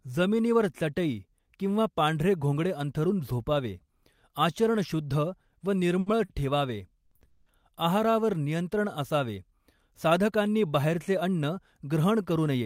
जमिनीवर चटई किंवा पांढरे घोंगडे अंथरून झोपावे़ आचरण शुद्ध व निर्मळ ठेवावे़ आहारावर नियंत्रण असावे़ साधकांनी बाहेरचे अन्न ग्रहण करू नये़